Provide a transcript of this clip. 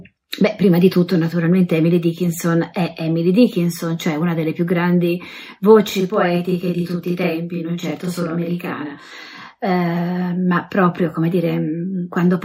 Beh, prima di tutto, naturalmente, Emily Dickinson è Emily Dickinson, cioè una delle più grandi voci poetiche di tutti i tempi, non certo solo americana. Eh, ma proprio come dire, mm, quando